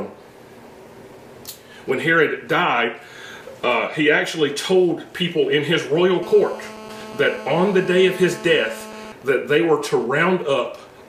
When Herod died, uh, he actually told people in his royal court that on the day of his death that they were to round up